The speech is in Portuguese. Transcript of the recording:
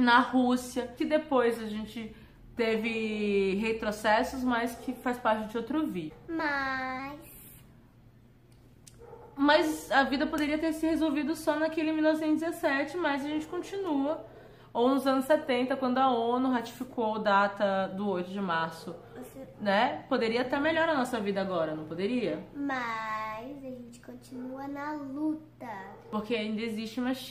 na Rússia, que depois a gente teve retrocessos, mas que faz parte de outro vídeo. Mas mas a vida poderia ter se resolvido só naquele 1917, mas a gente continua. Ou nos anos 70, quando a ONU ratificou a data do 8 de março. Você... Né? Poderia estar melhor a nossa vida agora, não poderia? Mas a gente continua na luta. Porque ainda existe